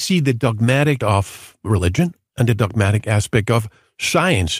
see the dogmatic of religion and the dogmatic aspect of science.